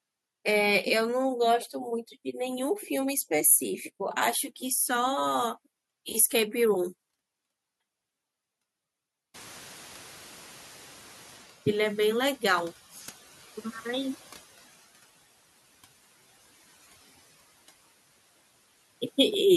É, eu não gosto muito de nenhum filme específico. Acho que só Escape Room. Ele é bem legal. Ai. Isso,